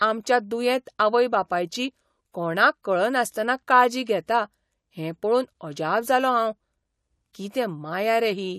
आमच्या दुयेंत आवय बापायची कोणाक कळनासतना काळजी घेता हें पळोवन अजाप जालों हांव. कितें माया रे ही!